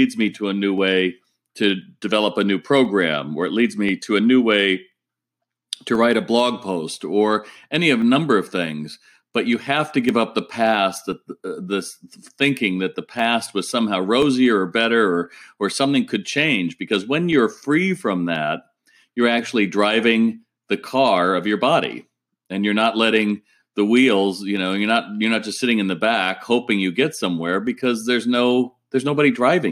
leads me to a new way to develop a new program or it leads me to a new way to write a blog post or any of a number of things but you have to give up the past that uh, this thinking that the past was somehow rosier or better or or something could change because when you're free from that you're actually driving the car of your body and you're not letting the wheels you know you're not you're not just sitting in the back hoping you get somewhere because there's no there's nobody driving